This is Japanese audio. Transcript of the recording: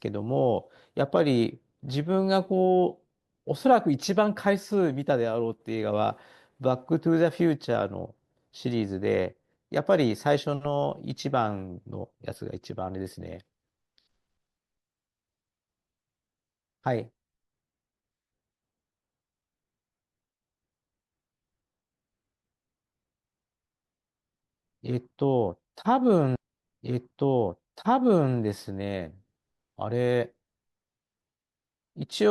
けども、やっぱり自分がこう、おそらく一番回数見たであろうっていう映画は、バックトゥザフューチャーのシリーズで、やっぱり最初の一番のやつが一番あれですね。はい。えっと、多分ですね、あれ、一